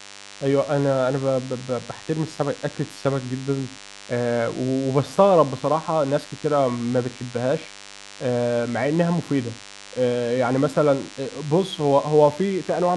ايوه انا انا ب- ب- ب- بحترم السمك اكله السمك جدا آه، وبستغرب بصراحه ناس كتيره ما بتحبهاش آه، مع انها مفيده آه، يعني مثلا آه، بص هو هو في في انواع